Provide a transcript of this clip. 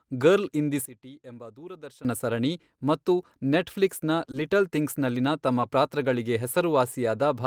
girl in the city ಎಂಬ ದೂರದರ್ಶನ ಸರಣಿ ಮತ್ತು ನೆಟ್ಫ್ಲಿಕ್ಸ್ನ ಲಿಟಲ್ ಥಿಂಗ್ಸ್ನಲ್ಲಿನ ತಮ್ಮ ಪಾತ್ರಗಳಿಗೆ ಹೆಸರುವಾಸಿಯಾದ